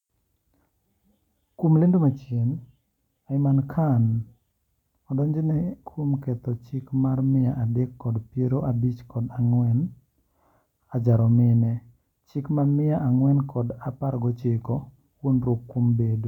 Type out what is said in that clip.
Kuom lendo machien ,Aimal Khan odonjne kuom ketho chik mar mia adek kod piero abich kod angew (ajaro mine),chik mar mia agwen kod apargochiko(wuondruok kuom bedo)